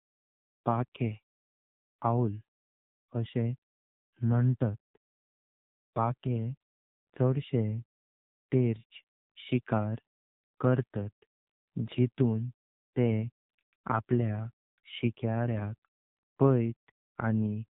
पाखे असे म्हणतात। पाखे चडशे पर्च शिकर करतात जितून तेह आपल्य शिकर्याक पायत आणि